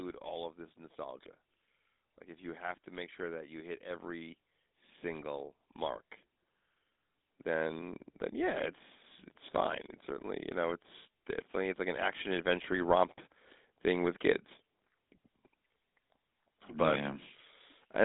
all of this nostalgia, like if you have to make sure that you hit every single mark, then then yeah, it's it's fine. It's certainly you know it's definitely it's like an action adventure romp thing with kids. But yeah.